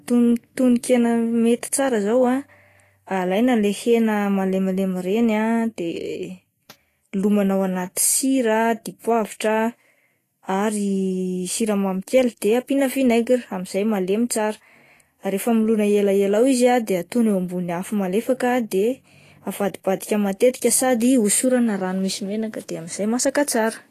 tonoton-kena mety tsara izao ah, alaina ilay hena malemilemy ireny ah de lomana ao anaty sira, dipoavatra ary siramamy kely de ampiana vinaigira amin'izay malemy tsara, rehefa milona elaela ao izy ah de atono eo ambony afo malefaka de avadibadika matetika sady hosorana rano misy menaka de amin'izay masaka tsara.